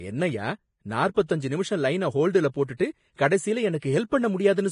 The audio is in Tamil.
என்னய்யா?, நாற்பத்து அஞ்சு நிமிஷம் லைன ஹோல்டுல போட்டுட்டு கடைசியில எனக்கு ஹெல்ப் பண்ண முடியாதுன்னு